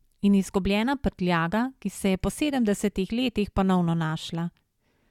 In izgubljena prtljaga, ki se je po sedemdesetih letih ponovno našla.